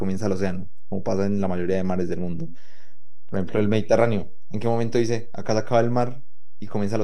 comienza el océano, como pasa en la mayoría de mares del mundo. Por ejemplo, el Mediterráneo. ¿En qué momento dice, acá se acaba el mar y comienza el